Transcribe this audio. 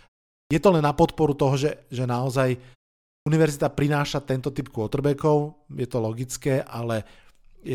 Je to len na podporu toho, že, že naozaj univerzita prináša tento typ quarterbackov, je to logické, ale je